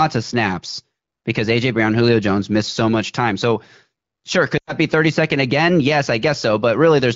of snaps because AJ Brown, Julio Jones missed so much time. So Sure, could be 32nd again? Yes, I guess so. But really, there's